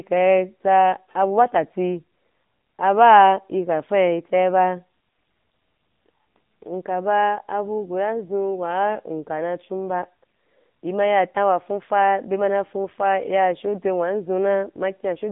kai tsa abu batati a ba i ka fyen i tsai ba nka baa abu gu da an dzun wa nka na chum ba i ma ya tam wa fuufa bye ma na fuufa ma ya asho dzugwanzun na ma gyam asho